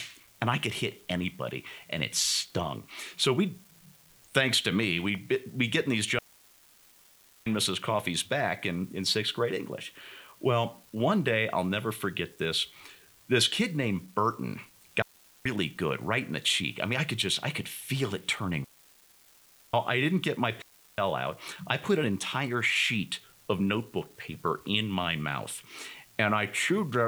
and I could hit anybody, and it stung. So we thanks to me, we we get in these giant Mrs. Coffee's back in in sixth grade English. Well, one day I'll never forget this. This kid named Burton got really good right in the cheek. I mean, I could just I could feel it turning I didn't get my Pentel out. I put an entire sheet of notebook paper in my mouth, and I chewed that